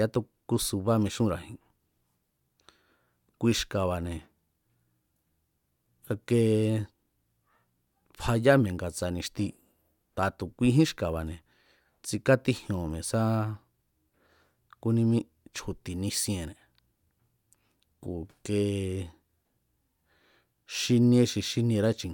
yákútúsubá mixúnra̱ji̱n kui xka̱ba̱ne̱ ike fayá mi̱e̱ nga̱tsa̱ ni̱xti tu̱a tu̱ kuijín xka̱ba̱ne̱ tsikátíjioo̱n mi̱e̱ sá kúnímí chju̱ti̱ nisienne̱ ku̱ kee xíníe xi xínierá